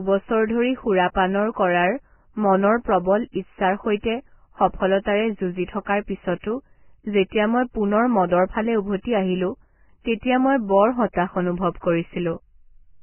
দুবছৰ ধৰি সুৰাপানৰ কৰাৰ মনৰ প্ৰবল ইচ্ছাৰ সৈতে সফলতাৰে যুঁজি থকাৰ পিছতো যেতিয়া মই পুনৰ মদৰ ফালে উভতি আহিলো তেতিয়া মই বৰ হতাশ অনুভৱ কৰিছিলোঁ।